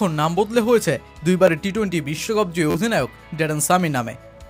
এখন নাম বদলে হয়েছে দুইবারে টি টোয়েন্টি বিশ্বকাপ জয়ী অধিনায়ক ড্যারেন সামির নামে